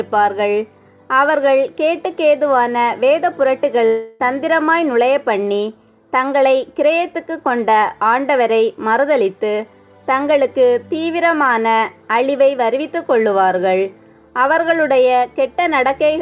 இருப்பார்கள் அவர்கள் கேட்டுக்கேதுவான வேத புரட்டுகளை தந்திரமாய் நுழைய பண்ணி தங்களை கிரயத்துக்கு கொண்ட ஆண்டவரை மறுதளித்து தங்களுக்கு தீவிரமான அழிவை வருவித்து கொள்ளுவார்கள் அவர்களுடைய கெட்ட நடக்கைகளை